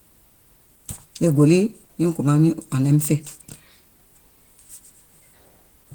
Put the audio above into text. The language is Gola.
naum nìè lɛ